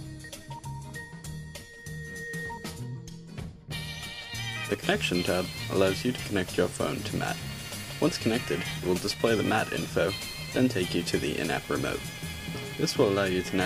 The Connection tab allows you to connect your phone to MAT. Once connected, it will display the MAT info, then take you to the in-app remote. This will allow you to